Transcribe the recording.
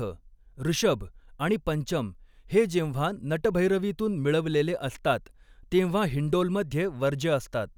ऋषभ आणि पंचम हे जेव्हा नटभैरवीतून मिळवलेले असतात तेव्हा हिंडोलमध्ये वर्ज्य असतात.